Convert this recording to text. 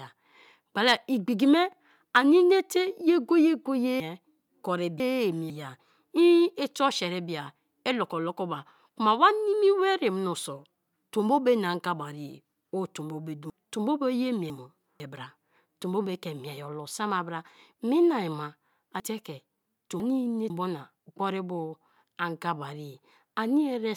bala igbiki me ani nete ye go-ye-go-ye mie kori bia; i i torsheri bia, i loko ma kma wa nimi ware mioso tombo be na anga bari yeo tombo be dumo, tombo be ye mie bra, tombo be dumo, tombo be ye mie bra, tombo be ke mie ye olo sema bra; mina-ma ani nete ke tombo na gboribu anga bariye ani eresi